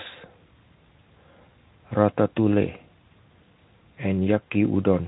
Ratatouille and Yaki Udon